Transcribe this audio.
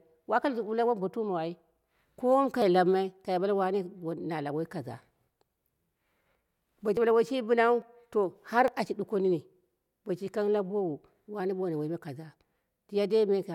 wako wule wombuman ai, ko wom kai lam bmai kai ḇale wane ne lab woi kaza, boshi ɓale woi shiji bɨnau to har ashi ɗuko nini. Boshiji kang la buwo wane ɓono woiyi me kaza, diyadei me kai